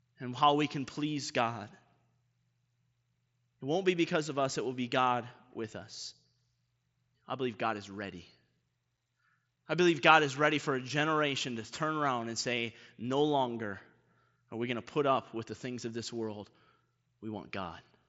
and how we can please God. It won't be because of us, it will be God with us. I believe God is ready. I believe God is ready for a generation to turn around and say, No longer are we going to put up with the things of this world? We want God.